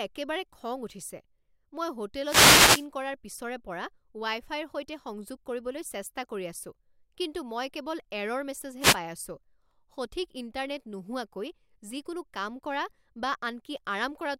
একেবাৰে খং উঠিছে! মই হোটেলত চে'ক ইন কৰাৰ পিছৰে পৰা ৱাই ফাইৰ সৈতে সংযোগ কৰিবলৈ চেষ্টা কৰি আছো কিন্তু মই কেৱল এৰ'ৰ মেছেজ হে পাই আছো। সঠিক ইণ্টাৰনেট নোহোৱাকৈ যিকোনো কাম কৰা বা আনকি আৰাম